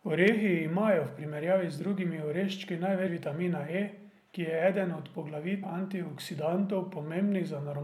Orehi imajo v primerjavi z drugimi oreščki največ vitamina E, ki je eden od poglavitnih antioksidantov, pomembnih za